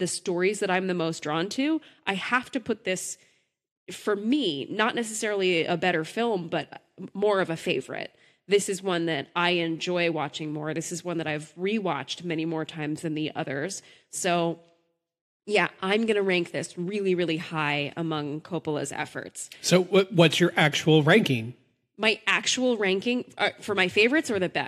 the stories that I'm the most drawn to, I have to put this for me, not necessarily a better film, but more of a favorite. This is one that I enjoy watching more. This is one that I've rewatched many more times than the others. So, yeah, I'm going to rank this really, really high among Coppola's efforts. So, what's your actual ranking? My actual ranking uh, for my favorites or the